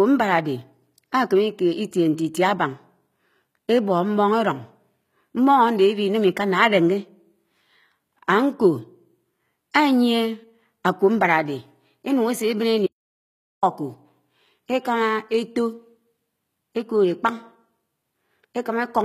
mbád ádè ákèmi tie nte itiá ábáng, ébò mmón édón, mmóñ ándè ábi ném ikánná, ádèngè, ánkò ányiě ákò nbád ádè énùn ésé bén énim ákò, ékámá étò, èkood ékpáñ, èkámá èkók